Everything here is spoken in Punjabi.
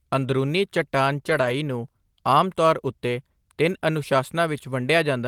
ਅੰਦਰੂਨੀ ਚਟਾਨ ਚੜ੍ਹਾਈ ਨੂੰ ਆਮ ਤੌਰ ਉੱਤੇ ਤਿੰਨ ਅਨੁਸ਼ਾਸਨਾਂ ਵਿੱਚ ਵੰਡਿਆ ਜਾਂਦਾ